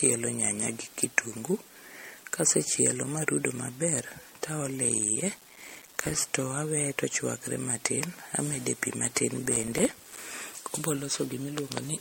chielo nyanya gi kitungu, kase chielo marudo maber to aolo eiye. Kasto aweye to ochuakre matin, amede pi matin bende. Obiro loso gima iluongo ni